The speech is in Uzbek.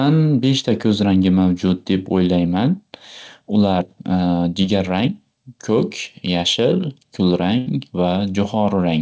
beshta ko'z rangi mavjud deb o'ylayman. Ular jigarrang, ko'k, yashil, kulrang va jo'xori rang.